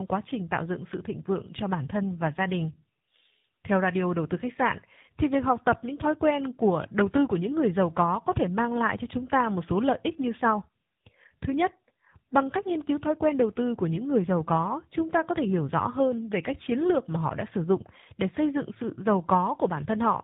quá trình tạo dựng sự thịnh vượng cho bản thân và gia đình theo radio đầu tư khách sạn thì việc học tập những thói quen của đầu tư của những người giàu có có thể mang lại cho chúng ta một số lợi ích như sau thứ nhất Bằng cách nghiên cứu thói quen đầu tư của những người giàu có, chúng ta có thể hiểu rõ hơn về các chiến lược mà họ đã sử dụng để xây dựng sự giàu có của bản thân họ.